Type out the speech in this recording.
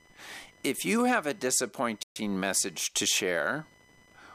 If you have a disappointing message to share,